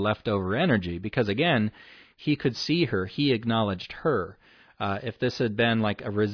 leftover energy, because again, he could see her, he acknowledged her. Uh, if this had been like a